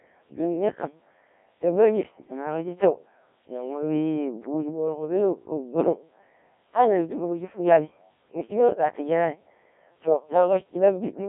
kelangkui don ne kam ta baaji ne ma yiiko shitau ne we i buu shi foruko peleu ko gbonog ai nir itu kurbe fushani to kagam shidam pidi